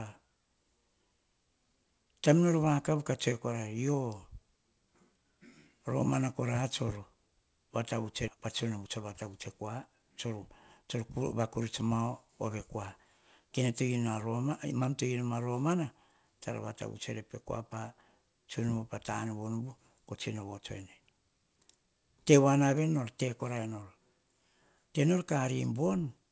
taim nor vakav katsue korain, yo, romana kora tsor vatavuts er patsunumbu tsor vatavuts e kua tsor vakuruts mo ove kua kemam to yunoma romana tsara vatavuts ere pe kua pa tsunumbu pa ta numbunumbu kotsino votsuene tevanaveni no tekorairoan nor tenor kari bon